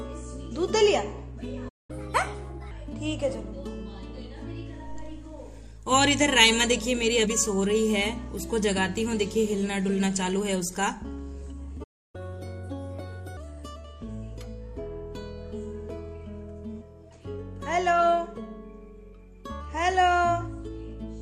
दूध दलिया हाँ? ठीक है चलो और इधर रायमा देखिए मेरी भी सो रही है उसको जगाती हूँ देखिए हिलना डुलना चालू है उसका